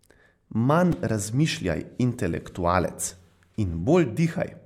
Manj razmišljaj, intelektualec, in bolj dihaj.